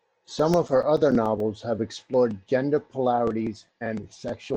Some of her other novels have explored gender polarities and sexual